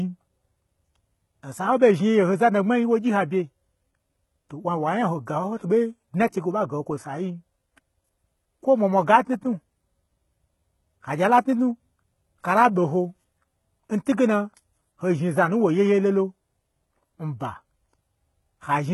n san hoɓo zhni ye-zadna gomai nwo gyi n ha bye, to wan wa nya ho gaho n to ɓei dna chege wo ɓa gaho kwo n sayii, kwo mwamwa ga n tnutnu, ha gye ala tnutnu kala ɓe ho, n twu ge na hozhni zanu n won yeyei lo, nba ha